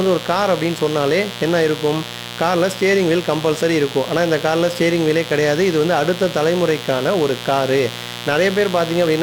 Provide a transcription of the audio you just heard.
வந்து ஒரு கார் அப்படின்னு சொன்னாலே என்ன இருக்கும் காரில் ஸ்டேரிங் வீல் கம்பல்சரி இருக்கும் ஆனால் இந்த காரில் ஸ்டேரிங் வீலே கிடையாது இது வந்து அடுத்த தலைமுறைக்கான ஒரு காரு நிறைய பேர் பார்த்தீங்க அப்படின்னா